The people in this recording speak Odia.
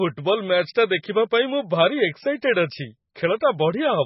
ଫୁଟବଲ ମ୍ୟାଚ୍‌ଟା ଦେଖିବା ପାଇଁ ମୁଁ ଭାରି ଏକ୍‌ସାଇଟେଡ୍ ଅଛି! ଖେଳଟା ବଢ଼ିଆ ହବ